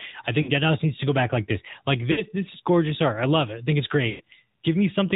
I think Deadhaus needs to go back like this. Like this, this is gorgeous art. I love it. I think it's great. Give me something